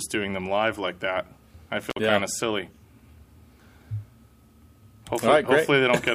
doing them live like that. I feel yeah. kind of silly. Hopefully, hopefully they don't get